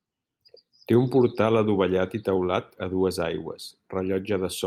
Té un portal adovellat i teulat a dues aigües, rellotge de